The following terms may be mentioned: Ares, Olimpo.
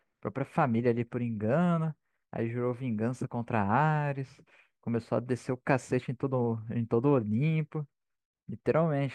própria família ali por engano, aí jurou vingança contra Ares, começou a descer o cacete em todo, em todo Olimpo. Literalmente,